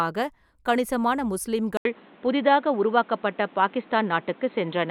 கணிசமான முஸ்லிம்கள் புதிதாக உருவாக்கப்பட்ட பாகிஸ்தான் நாட்டுக்குச் சென்றனர்.